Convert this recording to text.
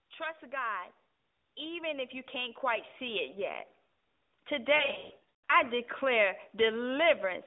Trust God, even if you can't quite see it yet. Today, I declare deliverance